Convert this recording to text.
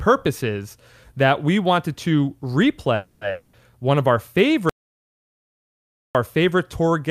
purposes that we wanted to replay one of our favorite our favorite tour